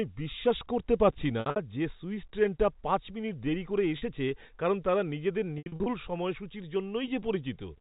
বিশ্বাস করতে পারছি না যে সুইস ট্রেনটা পাঁচ মিনিট দেরি করে এসেছে কারণ তারা নিজেদের নির্ভুল সময়সূচীর জন্যই যে পরিচিত!